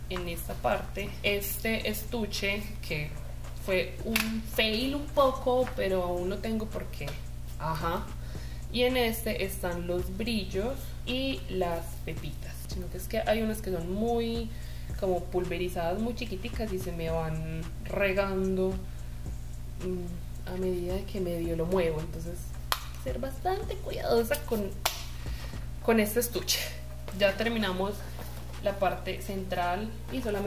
en esta parte este estuche que fue un fail un poco, pero aún no tengo qué. ajá. Y en este están los brillos y las pepitas. Sino que es que hay unas que son muy como pulverizadas muy chiquiticas y se me van regando mm, a medida que medio lo muevo. Entonces, ser bastante cuidadosa con, con este estuche. Ya terminamos la parte central y solamente